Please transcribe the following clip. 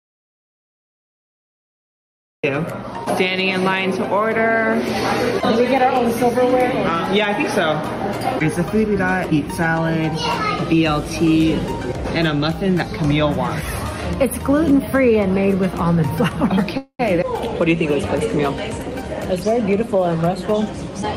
1922. Standing in line to order. Did we get our own silverware? Uh, yeah, I think so. There's a foodie dot, eat salad, BLT, and a muffin that Camille wants. It's gluten-free and made with almond flour. Okay. What do you think of this place, Camille? It's very beautiful and restful.